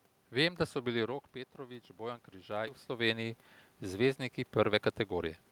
Vem, da so bili Rok Petrovič, Bojan Križaj v Sloveniji zvezdniki prve kategorije.